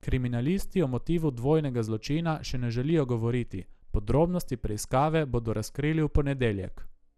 Kriminalisti o motivu dvojnega zločina še ne želijo govoriti, podrobnosti preiskave bodo razkrili v ponedeljek.